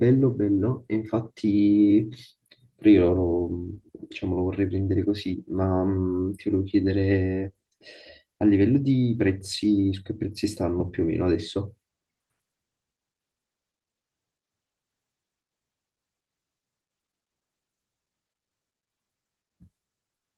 bello, bello, e infatti pure io lo, diciamo, lo vorrei prendere così, ma mh, ti volevo chiedere a livello di prezzi, su che prezzi stanno più o meno adesso,